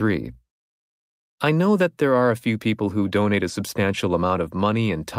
3. I know that there are a few people who donate a substantial amount of money and